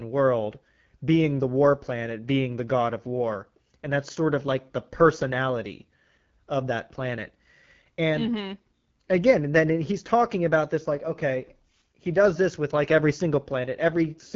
world being the war planet, being the god of war. And that's sort of like the personality of that planet. And mm-hmm. again, then he's talking about this like, okay, he does this with like every single planet. Every